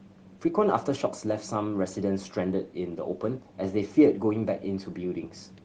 frequent aftershocks left some residents stranded in the open as they feared going back into buildings